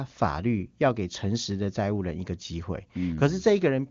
法律要给诚实的债务人一个机会，嗯，可是这一个人必